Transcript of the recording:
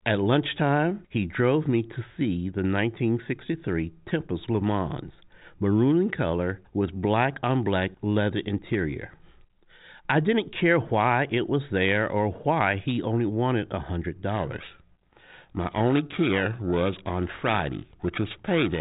At lunchtime, he drove me to see the 1963 Tempest Le Mans, maroon in color with black on black leather interior. I didn't care why it was there or why he only wanted a $100. My only care was on Friday, which was payday,